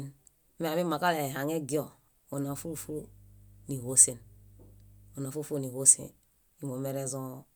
Meamimãkaɭo ehaŋeguio, ona fúlu fúlu níhosen, ona fúlu fúlu níhosee ímo merezõ